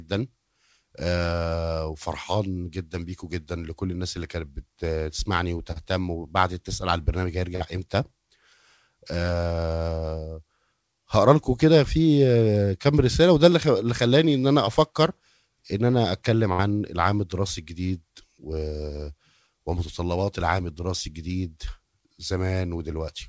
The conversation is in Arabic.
جدا آه وفرحان جدا بيكو جدا لكل الناس اللي كانت بتسمعني وتهتم وبعد تسال على البرنامج هيرجع امتى آه هقرا لكم كده في آه، كام رساله وده اللي خلاني ان انا افكر ان انا اتكلم عن العام الدراسي الجديد و ومتطلبات العام الدراسي الجديد زمان ودلوقتي